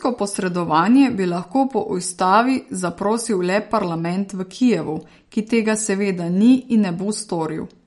posredovanje bi lahko po ustavi zaprosil le parlament v Kijevu, ki tega seveda ni in ne bo storil.